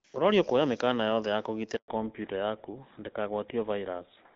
Ũrorio kuoya mĩkana yothe ya kũgitĩra kompiuta yaku ndĩkagwatio vairasi